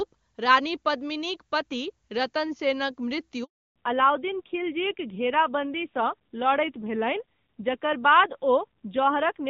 रानी पद्मिनीक पति रतन सेनक मृत्यु अलाउद्दीन खिलजीक घेराबन्दीसँ लड़ैत भेलनि जकर बाद ओ जौहरक